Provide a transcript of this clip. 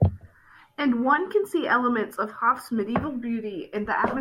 And one can see elements of Hof's medieval beauty in the